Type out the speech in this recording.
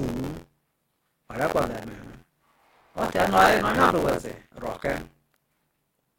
hu o re gwolo eme he oterono oye nya bru owhe ze.